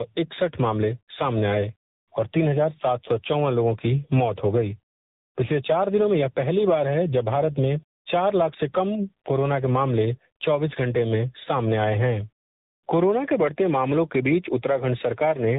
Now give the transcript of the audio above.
इकसठ मामले सामने आए और तीन हजार सात सौ चौवन लोगों की मौत हो गई पिछले चार दिनों में यह पहली बार है जब भारत में चार लाख से कम कोरोना के मामले 24 घंटे में सामने आए हैं कोरोना के बढ़ते मामलों के बीच उत्तराखंड सरकार ने